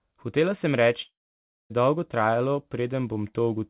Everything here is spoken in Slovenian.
Hotela sem reči, dolgo trajalo, preden bom to